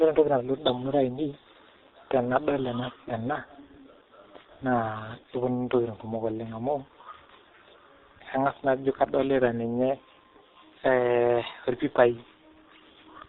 Ore entoki nalotu ndamunot ainei tenadol ena, naa keponu ntokiting kumok oleng amu ,kangas najo ninye kadolita orpipai.